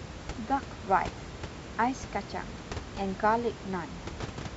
Duck Rice Ice Kachang and Garlic Naan